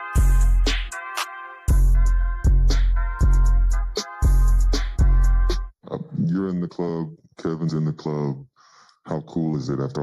Uh, you're in the club. Kevin's in the club. How cool is it after